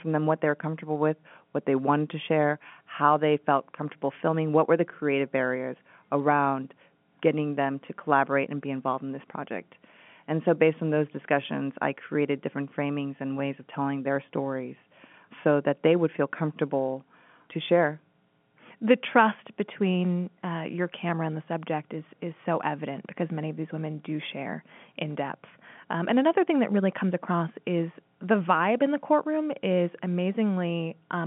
from them what they were comfortable with, what they wanted to share, how they felt comfortable filming, what were the creative barriers around getting them to collaborate and be involved in this project. And so, based on those discussions, I created different framings and ways of telling their stories so that they would feel comfortable to share. The trust between uh, your camera and the subject is is so evident because many of these women do share in depth. Um, and another thing that really comes across is the vibe in the courtroom is amazingly um,